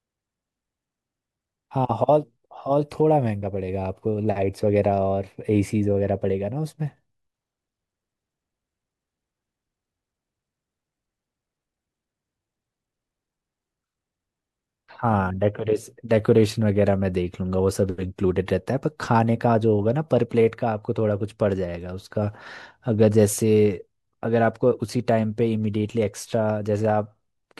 हाँ hall hall थोड़ा महंगा पड़ेगा आपको लाइट्स वगैरह और एसीज वगैरह पड़ेगा ना उसमें हाँ डेकोरेस डेकोरेशन वगैरह मैं देख लूंगा वो सब इंक्लूडेड रहता है पर खाने का जो होगा ना पर प्लेट का आपको थोड़ा कुछ पड़ जाएगा उसका अगर जैसे अगर आपको उसी टाइम पे इमिडिएटली एक्स्ट्रा जैसे आप